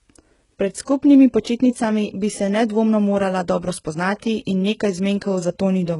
Pred skupnimi počitnicami bi se nedvomno morala dobro spoznati in nekaj zmenkov za to ni